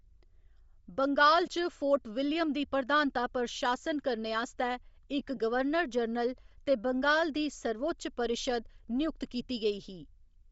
बंगाल च Fort William दी प्रधानता पर शासन करने आस्तै इक गवर्नर जनरल ते बंगाल दी सर्वोच्च परिशद नियुक्त कीती गेई ही।